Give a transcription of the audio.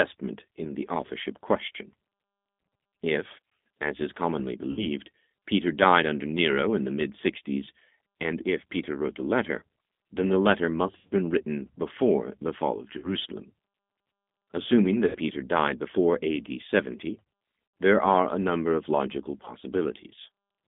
investment in the authorship question. If, as is commonly believed, Peter died under Nero in the mid 60s, and if Peter wrote the letter, then the letter must have been written before the fall of Jerusalem. Assuming that Peter died before AD 70, there are a number of logical possibilities.